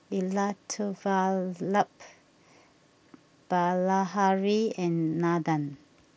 Elattuvalapil Bilahari and Nandan